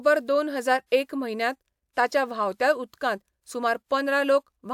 ऑक्टोबरदोन हजार एक म्हयन्यांत ताच्या व्हांवत्या उदकांत सुमार पंदरा लोक